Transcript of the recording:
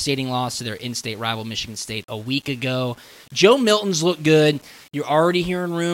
loss to their in state rival, Michigan State, a week ago. Joe Milton's looked good. You're already hearing